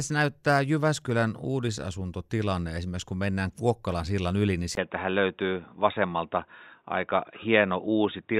se näyttää Jyväskylän uudisasuntotilanne? Esimerkiksi kun mennään Kuokkalan sillan yli, niin sieltähän löytyy vasemmalta aika hieno uusi